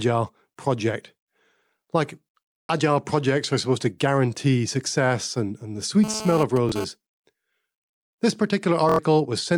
agile project. Like agile projects are supposed to guarantee success and, and the sweet smell of roses. This particular article was sent